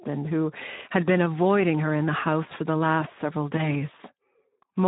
who had been avoiding her in the house for the last several days